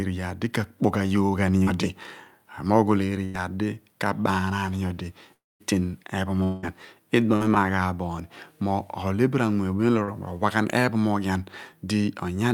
iyaar di kaakpoghogha yogh nyodi, amoogh olegheri iyaar di kabaanaan nyodi reten eopho mughian iduon mi ma aghaaph bo ni mo alephiri anmuny awe di ro wa ghan eepho moghian di onyani